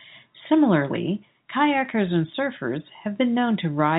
Similarly, kayakers and surfers have been known to ride